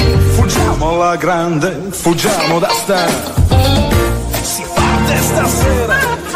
Fuggiamo alla grande, fuggiamo da sta Si parte stasera